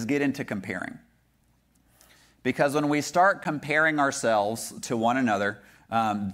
get into comparing. Because when we start comparing ourselves to one another, um,